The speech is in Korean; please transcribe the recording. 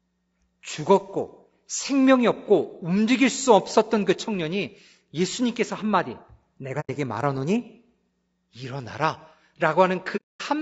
죽었고 생명이 없고 움직일 수 없었던 그 청년이 예수님께서 한마디 내가 내게 말하노니 일어나라 라고 하는 그